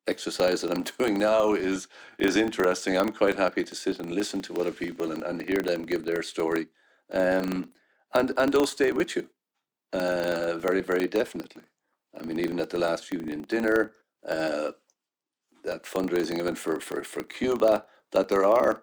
exercise that I'm doing now is is interesting. I'm quite happy to sit and listen to other people and, and hear them give their story, um, and and those stay with you, uh, very very definitely. I mean, even at the last union dinner, uh, that fundraising event for, for, for Cuba, that there are